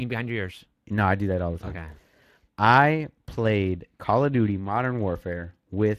behind your ears. No, I do that all the time. Okay. I played Call of Duty Modern Warfare with